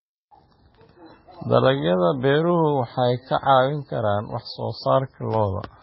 Dalagyada beeruhu waxay kaa caawin karaan wax soo saarka lo'da.